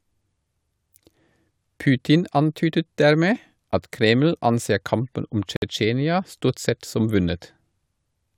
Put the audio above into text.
Putin antydet dermed at Kreml anser kampen om Tsjetsjenia stort sett som vunnet.